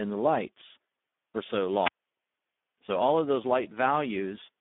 in the lights for so long. So all of those light values